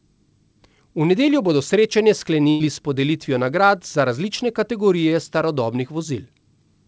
V nedeljo bodo srečanje sklenili s podelitvijo nagrad za različne kategorije starodobnih vozil.